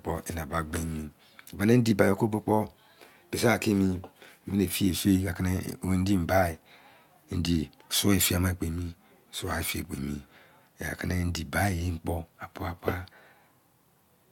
emẹnẹ indi ba ye kobo kpo saki keme mẹnẹ feyẹfeyẹ indi ba, emẹnẹ indi fe fiai ma kpe mi sọ afe kpomi indi ba ye kpo apapa,